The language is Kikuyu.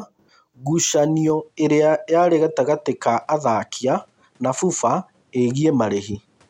ngucanio ĩrĩa yarĩ gatagatĩ ka athakia na FUFA ĩĩgĩĩ marĩhi